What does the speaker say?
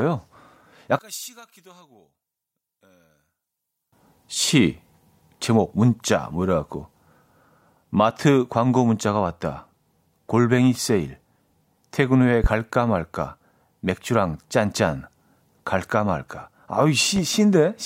거예요? 약간 시 같기도 하고, 에, 예. 시, 제목, 문자, 뭐 이래갖고. 마트 광고 문자가 왔다. 골뱅이 세일. 퇴근 후에 갈까 말까. 맥주랑 짠짠. 갈까 말까. 아유, 시, 시인데?